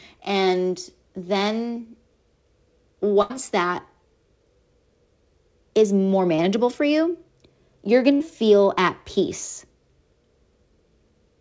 And then once that is more manageable for you, you're going to feel at peace